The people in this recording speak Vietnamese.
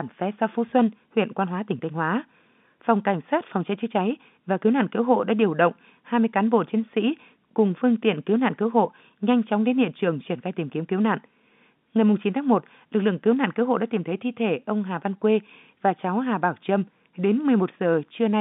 Phé xã Phú Xuân, huyện Quan Hóa, tỉnh Thanh Hóa – Phòng Cảnh sát Phòng cháy chữa cháy và Cứu nạn Cứu hộ đã điều động 20 cán bộ chiến sĩ cùng phương tiện cứu nạn cứu hộ nhanh chóng đến hiện trường triển khai tìm kiếm cứu nạn. Ngày 9 tháng 1, lực lượng cứu nạn cứu hộ đã tìm thấy thi thể ông Hà Văn Quê và cháu Hà Bảo Trâm đến 11 giờ trưa nay